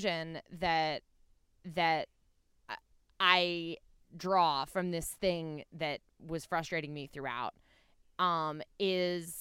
that that I draw from this thing that was frustrating me throughout um, is